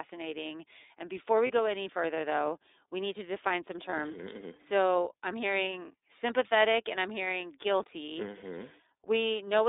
fascinating. And before we go any further, though, we need to define some terms. Mm-hmm, mm-hmm. So I'm hearing sympathetic and I'm hearing guilty. Mm-hmm. We know